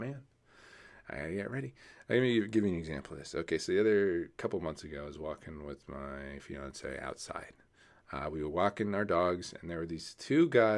man, I gotta get ready. Let me give you an example of this. Okay, so the other couple months ago, I was walking with my fiance outside, uh, we were walking our dogs, and there were these two guys